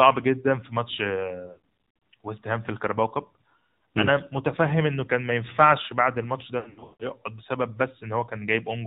جدا في ماتش ويست هام في الكارباو كاب انا متفهم انه كان ما ينفعش بعد الماتش ده ان هو يقعد بسبب بس ان هو كان جايب اون